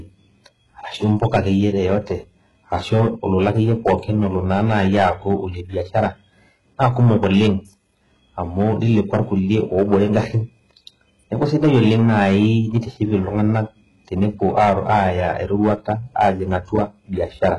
ashu mpuka akeyie yoyote ,ashu olola akeyeie pookin olo naa nai aaku ole biashara, nakumok oleng, amu lilekwa irkulie obore igarrin, neeku sidai oleng nai nitiship iltung'anak tenepuo aaya eroruata ajing' atua biashara.